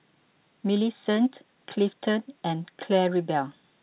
Millicent Clifton and Claribel